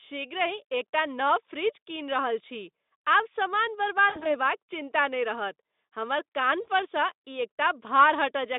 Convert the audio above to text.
शीघ्रहि हम एक टा नव फ्रिज कीनि रहल छी। आब समान बर्बाद होयबाक चिन्ता नहि रहत। हमर कान्हपरसँ ई एक टा भार हटय